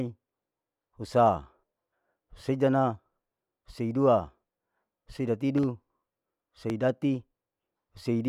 husa, seidana, seidua, seidatidu, seidati,